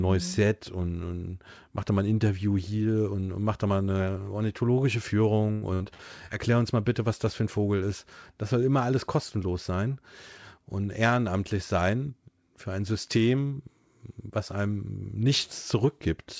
neues mhm. Set und, und macht doch mal ein Interview hier und, und macht doch mal eine ornithologische Führung und erklär uns mal bitte, was das für ein Vogel ist. Das soll immer alles kostenlos sein und ehrenamtlich sein für ein System, was einem nichts zurückgibt,